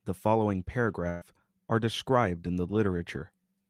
the following paragraph, are described in the literature.